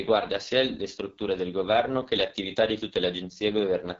riguarda sia le strutture del governo che le attività di tutte le agenzie governative.